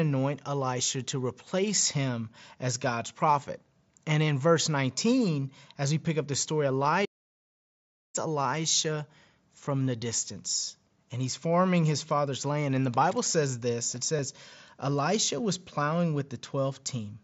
anoint Elisha to replace him as God's prophet. And in verse 19, as we pick up the story Elijah, Elisha from the distance and he's farming his father's land. And the Bible says this it says, Elisha was plowing with the 12th team.